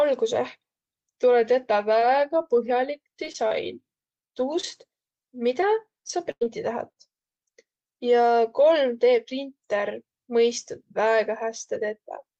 Algusõh tulõ tetäq väega põh'alik disain tuust, midä sa printiq tahat. Ja kolm-dee printer mõist tuud väega häste tetäq.